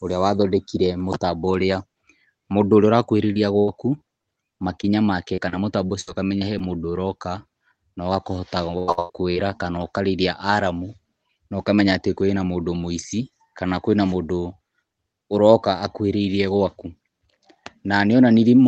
,wathondekire mũtambo ũrĩa mũndũ ũrĩa arakuhĩrĩria gwaku makinya make kana mũtambo ũcio ũkamenya he mũndũ aroka na akahota wagũkwĩra kana ĩkarĩrithia aramu na ũkamenya atĩ kwĩna mũici kana kwĩna mũndũ aroka akuhĩrĩrie gwaku, na